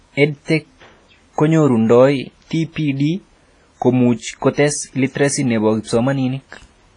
EdTech konyorundoi TPD komuch kotes literacy nebo kipsomanink